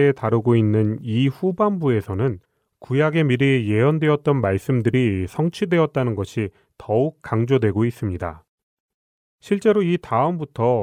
다루고 있는 이 후반부에서는 구약에 미리 예언되었던 말씀들이 성취되었다는 것이 더욱 강조되고 있습니다. 실제로 이 다음부터